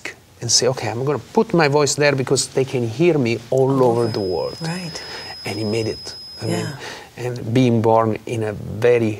and say, okay, I'm going to put my voice there because they can hear me all, all over. over. the world. Right. And he made it. I yeah. mean, and being born in a very